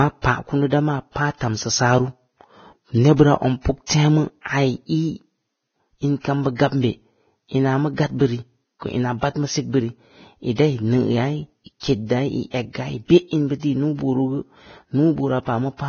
maa paa kunu damaa paah tanseu sarru, ne beuraa zong puk temu rii, aah ii yi in kam beud gamn beh, ina mu gaad beurii, keu ina mu gaad mu zig beu rii, ii da ii neuyaa, ii ked yaa, ii egg yaa, ii beh in beud dii yaa nuubooruu geu, nuubooraa pah mu pah